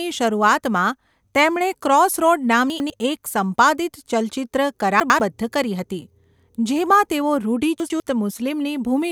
શરૂઆતમાં, તેમણે ક્રોસરોડ નામની એક સંપાદિત ચલચિત્ર કરારબદ્ધ કરી હતી, જેમાં તેઓ રૂઢિચુસ્ત મુસ્લિમની ભૂમિકા